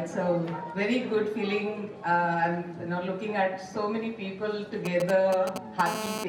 it's a very good feeling. Uh, and you know, looking at so many people together, happy